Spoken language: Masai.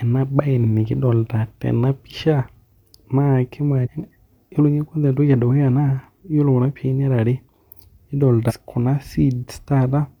enabae nikidolta tenapisha na kimaanisha iyiolo oshi entoki edukuya ja iyolo kuna pishai are kidolta kuna seeds taata